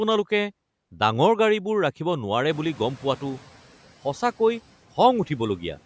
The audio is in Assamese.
আপোনালোকে ডাঙৰ গাড়ীবোৰ ৰাখিব নোৱাৰে বুলি গম পোৱাটো সঁচাকৈ খং উঠিবলগীয়া।